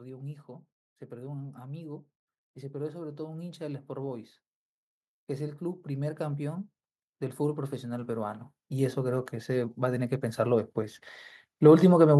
perdió un hijo, se perdió un amigo y se perdió sobre todo un hincha del Sport Boys, que es el club primer campeón del fútbol profesional peruano. Y eso creo que se va a tener que pensarlo después. Lo último que me